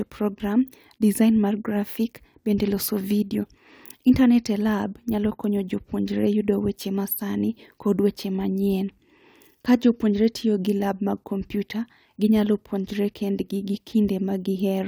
program, design mar graphic bende e loso video. internet e lab, nyalo konyo jopuonjre yudo weche masani kod weche manyien. Ka jopuonjre tiyo gi lab mag kompyuta, ginyalo puonjre kendgi gi kinde ma gihero.